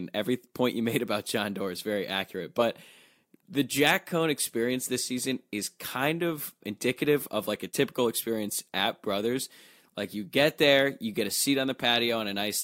and every point you made about John Doerer is very accurate. But the Jack Cohn experience this season is kind of indicative of like a typical experience at Brothers. Like you get there, you get a seat on the patio on a nice